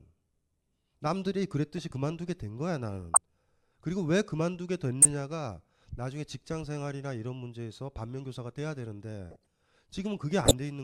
남들이 그랬듯이 그만두게 된 거야 나는. 그리고 왜 그만두게 됐느냐가 나중에 직장 생활이나 이런 문제에서 반면교사가 돼야 되는데 지금은 그게 안 돼 있는